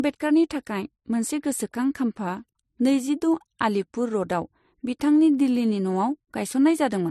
आम्बेडकारनि थाखाय मोनसे गोसोखां खाम्फा नैजिद' आलिपुर र'डआव बिथांनि दिल्लीनि न'आव गायसननाय जादोंमोन।